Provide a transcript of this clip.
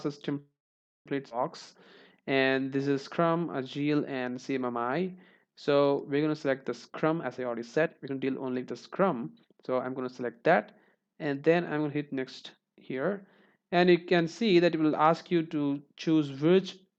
templates box and this is Scrum, Agile and CMMI so we're gonna select the Scrum as I already said we're gonna deal only with the Scrum so I'm gonna select that and then I'm gonna hit next here and you can see that it will ask you to choose which